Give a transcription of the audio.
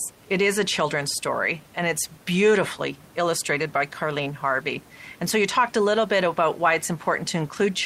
it is a children's story and it's beautifully illustrated by Karlene Harvey. And so you talked a little bit about why it's important to include